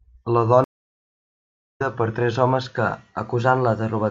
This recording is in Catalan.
La dona per tres homes que, acusant-la de